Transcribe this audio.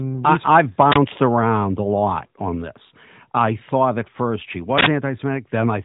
and. I, have bounced around a lot on this. I thought at first she was anti Semitic, then I